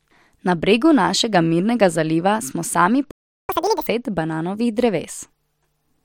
Na bregu našega mirnega zaliva smo sami posadili deset bananovih dreves.